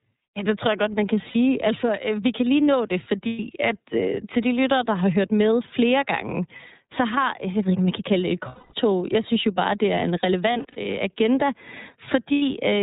Ja, det tror jeg godt, man kan sige. Altså, øh, vi kan lige nå det, fordi at øh, til de lyttere, der har hørt med flere gange, så har, altså, jeg ved ikke, man kan kalde det et korstog, jeg synes jo bare, det er en relevant øh, agenda, fordi